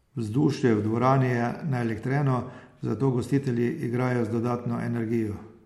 Vzdušje v dvorani je naelektreno, zato gostitelji igrajo z dodatno energijo.